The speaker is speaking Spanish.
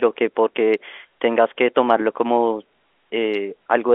o que porque tengas que tomarlo como eh, algo